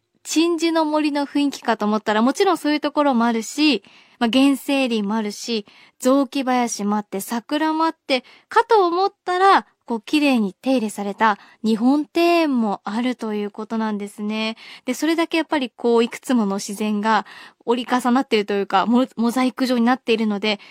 鎮守の森の雰囲気かと思ったらもちろんそういうところもあるし、まあ、原生林もあるし雑木林もあって桜もあってかと思ったらこう綺麗に手入れされた日本庭園もあるということなんですね。でそれだけやっぱりこういくつもの自然が折り重なっているというかモザイク状になっているので